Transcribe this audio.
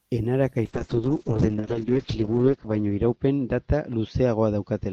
Enarak aipatu du ordenagailuek liburuek baino iraungipen data luzeagoa daukatela.